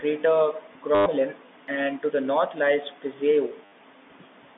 crater Crommelin, and to the north lies Fizeau.